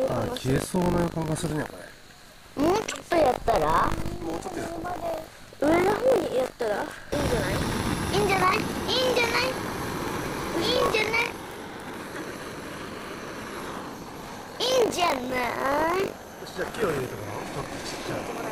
予感が消えそうな予感がするねこれもうちょっとやったらもうちょっとやった上の方にやったらいいんじゃないいいんじゃないいいんじゃないいいんじゃないいいんじゃないじゃあ木を入れてもらおうちっちゃい